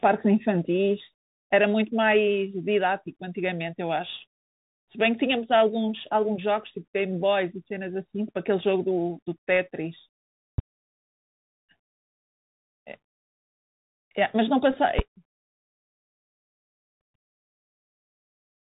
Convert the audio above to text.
parques infantis. Era muito mais didático antigamente, eu acho. Se bem que tínhamos alguns, alguns jogos, tipo Game Boys e cenas assim, tipo aquele jogo do, do Tetris. É, é, mas não passei.